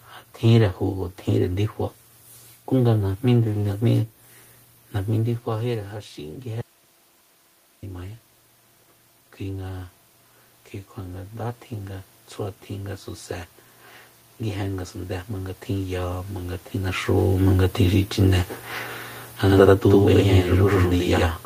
Tjinre jugo tjinre ndifa ku nga najmí ndifajíre ja xí nguije animañá kuinga kuikjua nga ndá tjin nga tsjuatjin nga suse nguije ngasundée jmanga tjin ya jmanga tjin naxu jmanga tjin xi chine janda tu k'uejñaña xuku xundiyáa